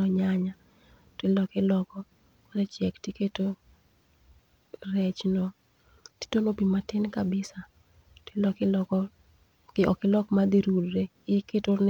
nyanay, ti iloko iloko kosechiek ti iketo rech no ti itono pe ma tin kabisa ti iloko iloko ok ilok ma dhi rudre, iketo ni